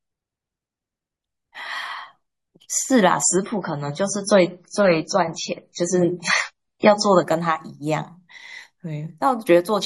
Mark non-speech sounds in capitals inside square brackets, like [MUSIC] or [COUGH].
[LAUGHS] 是啦，食谱可能就是最最赚钱，就是 [LAUGHS] 要做的跟他一样。对，但我觉得做起